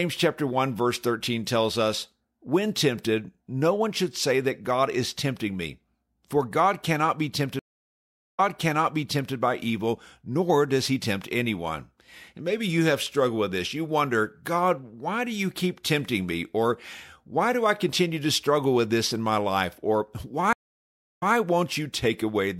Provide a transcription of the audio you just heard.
chapter 1 verse 13 tells us, when tempted, no one should say that God is tempting me. For God cannot be tempted by evil, nor does he tempt anyone. And maybe you have struggled with this. You wonder, God, why do you keep tempting me? Or why do I continue to struggle with this in my life? Or why won't you take away